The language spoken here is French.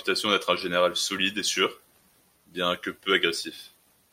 réputation d'être un général solide et sûr bien que peu agressif.